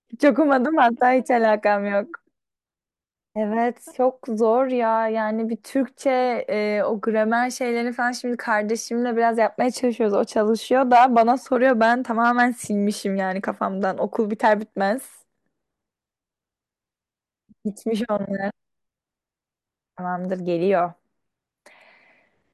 Çok umadım hatta hiç alakam yok. Evet çok zor ya. Yani bir Türkçe e, o gramer şeylerini falan şimdi kardeşimle biraz yapmaya çalışıyoruz. O çalışıyor da bana soruyor. Ben tamamen silmişim yani kafamdan. Okul biter bitmez. Gitmiş olmuş tamamdır geliyor.